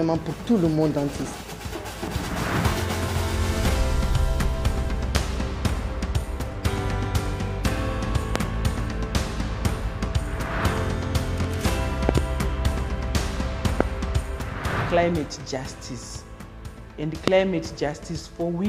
pour tout le monde entier. climate justice and climate justice for